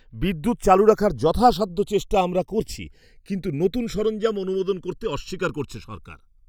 বিদ্যুৎ চালু রাখার যথাসাধ্য চেষ্টা আমরা করছি কিন্তু নতুন সরঞ্জাম অনুমোদন করতে অস্বীকার করছে সরকার।